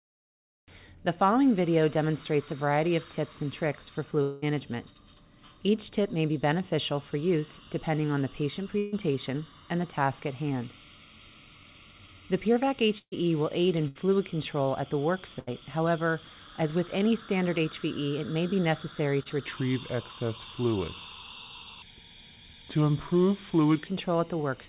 The following video demonstrates a variety of tips and tricks for fluid management. Each tip may be beneficial for use depending on the patient presentation and the task at hand. The PureVac HVE will aid in fluid control at the work site. However, as with any standard HVE, it may be necessary to retrieve excess fluid. To improve fluid control at the work